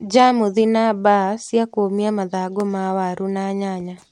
Njamuthi na mbaa cia kũmia mathangũ ma waru na nyanya